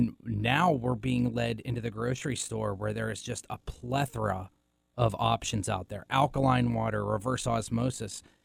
and now we're being led into the grocery store where there is just a plethora of options out there alkaline water, reverse osmosis,